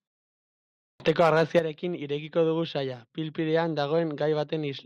Asteko argazkiarekin irekiko dugu saila, pil-pilean dagoen gai baten